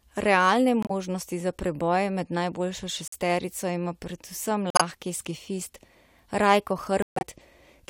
Realne možnosti za preboj med najboljšo šesterico ima predvsem lahki skifist Rajko Hrvat,